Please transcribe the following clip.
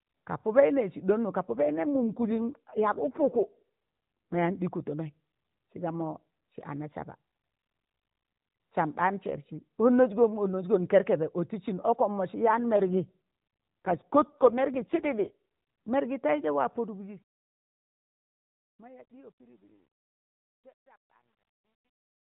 ka pụbẹị nẹ sị ɗọnnụ ka pụbẹị nẹm mụm kụdi yak ụk pụkụ ma yaan ɗịkụ tọmẹị sịga mọ sị ana saba sam b, aan sẹrsị ọnnasgọm ọnai gọn kẹrkẹbẹ ọtịsịn ọkọm mọnjị yaan mẹrgị kas kọt kọ mẹrgị sịdịtị, mẹrgị tẹịzẹ wa pọdụkzị ma ya ɗịyọ pịdị tẹp ɗam ɓaan ma yag ɗịịzịn